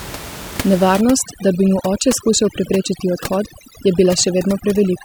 Nevarnost, da bi mu oče skušal preprečiti odhod, je bila še vedno prevelika.